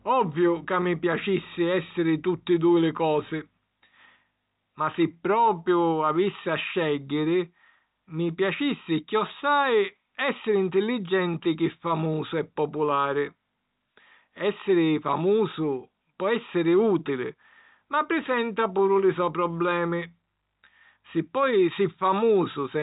Ovviu ca mi piacissi èssiri tutti dui li cosi. Ma si propiu avissi a scègghiri, mi piacissi chiossai èssiri ntilligenti chi famusu e populari. Essiri famusu po èssiri ùtili ma prisenta puru li so' problemi; si poi si' famusu